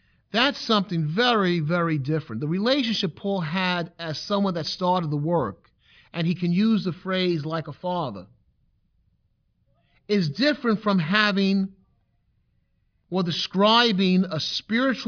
That's something very, very different. The relationship Paul had as someone that started the work, and he can use the phrase like a father, is different from having or describing a spiritual